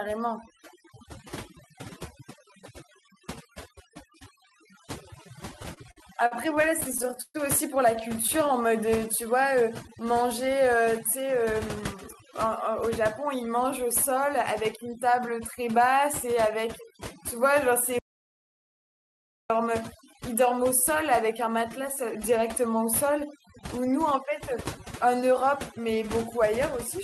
carrément. Après, voilà, c'est surtout aussi pour la culture, en mode, euh, tu vois, euh, manger, euh, tu sais, euh, en- en- au Japon, ils mangent au sol avec une table très basse et avec, tu vois, genre, c'est dorment, ils dorment au sol avec un matelas euh, directement au sol, où nous, en fait, euh, en Europe, mais beaucoup ailleurs aussi,